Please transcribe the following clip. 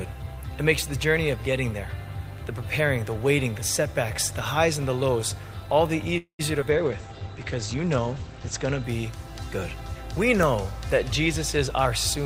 it makes the journey of getting there the preparing, the waiting, the setbacks, the highs and the lows, all the easier to bear with because you know it's going to be good. We know that Jesus is our soon